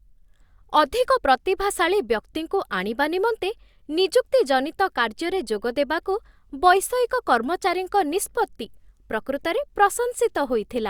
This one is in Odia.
ଅଧିକ ପ୍ରତିଭାଶାଳୀ ବ୍ୟକ୍ତିଙ୍କୁ ଆଣିବା ନିମନ୍ତେ ନିଯୁକ୍ତି ଜନିତ କାର୍ଯ୍ୟରେ ଯୋଗଦେବାକୁ ବୈଷୟିକ କର୍ମଚାରୀଙ୍କ ନିଷ୍ପତ୍ତି ପ୍ରକୃତରେ ପ୍ରଶଂସିତ ହୋଇଥିଲା।